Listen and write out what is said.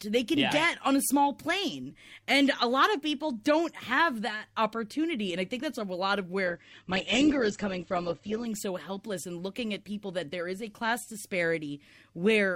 They can yeah. get on a small plane. And a lot of people don't have that opportunity. And I think that's a lot of where my anger is coming from of feeling so helpless and looking at people that there is a class disparity where